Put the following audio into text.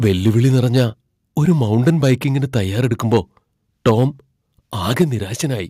വെല്ലുവിളി നിറഞ്ഞ ഒരു മൗണ്ടൻ ബൈക്കിംഗിന് തയ്യാറെടുക്കുമ്പോ ടോം ആകെ നിരാശനായി.